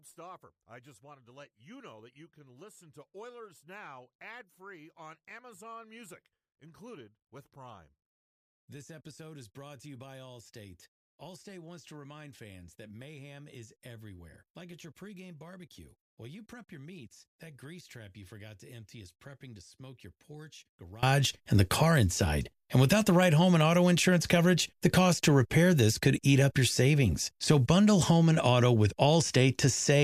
Stauffer. I just wanted to let you know that you can listen to Oilers Now ad free on Amazon Music, included with Prime. This episode is brought to you by Allstate. Allstate wants to remind fans that mayhem is everywhere, like at your pregame barbecue. While you prep your meats, that grease trap you forgot to empty is prepping to smoke your porch, garage, and the car inside. And without the right home and auto insurance coverage, the cost to repair this could eat up your savings. So bundle home and auto with Allstate to save